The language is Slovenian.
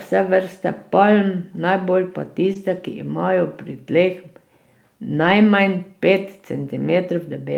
vse vrste palm, najbolj pa tiste, ki imajo pri tleh najmanj pet centimetrov debelo